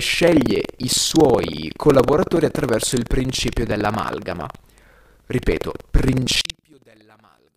sceglie i suoi collaboratori attraverso il principio dell'amalgama. Ripeto, principio dell'amalgama,